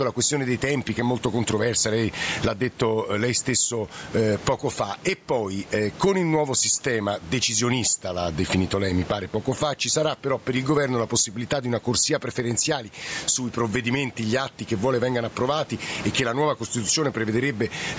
la questione dei tempi che è molto controversa, lei l'ha detto eh, lei stesso eh, poco fa, e poi eh, con il nuovo sistema decisionista, l'ha definito lei mi pare poco fa, ci sarà però per il governo la possibilità di una corsia preferenziale sui provvedimenti, gli atti che vuole vengano approvati e che la nuova Costituzione prevederebbe